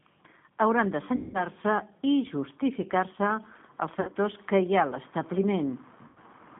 Hauran d'assenyalar-se i justificar-se els sectors que hi ha a l'establiment.